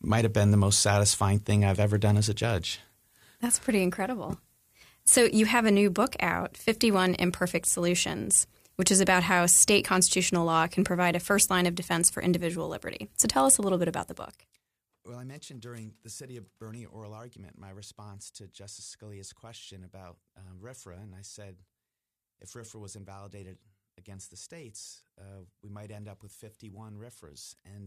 might have been the most satisfying thing I've ever done as a judge. That's pretty incredible. So you have a new book out, 51 Imperfect Solutions, which is about how state constitutional law can provide a first line of defense for individual liberty. So tell us a little bit about the book. Well, I mentioned during the City of Boerne oral argument my response to Justice Scalia's question about uh, and I said if RFRA was invalidated against the states, uh, we might end up with 51 RFRAs, And